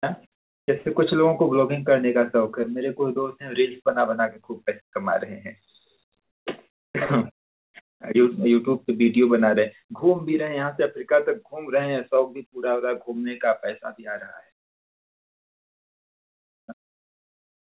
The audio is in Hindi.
है जैसे कुछ लोगों को ब्लॉगिंग करने का शौक है मेरे कोई दोस्त हैं रील्स बना बना के खूब पैसे कमा रहे हैं यू, यूट्यूब पे वीडियो बना रहे हैं घूम भी रहे हैं यहाँ से अफ्रीका तक घूम रहे हैं शौक भी पूरा हो रहा है घूमने का पैसा भी आ रहा है